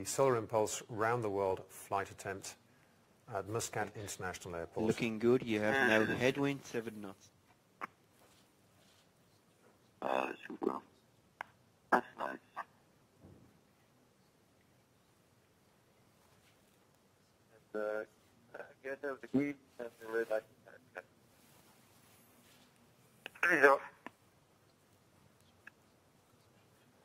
Solar Impulse round the world flight attempt at Muscat International Airport. Looking good. You have now headwind seven knots. Uh, super. That's nice. uh, uh